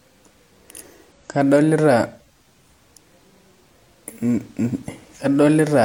kadolita, kadolita